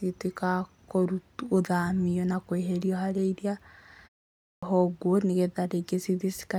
cigĩtuĩka wa kũrutwo, gũthamio na kweherio harĩ iria ho nguũ, nĩgetha rĩngĩ cithiĩ cikagĩe